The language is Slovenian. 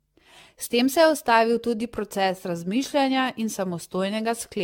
S tem se je ustavil tudi proces razmišljanja in samostojnega